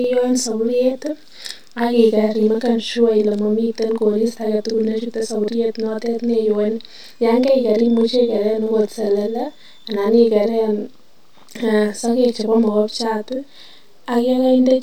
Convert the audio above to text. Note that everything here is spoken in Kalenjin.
iyoo en soburiet ak iger imeken sure ile momiten koristo age tugul nechute soburiet notet ne iyooen. Yan kaiger imuche ikeren agot selele anan igeren sogek chebo mogobjat ak ye koinde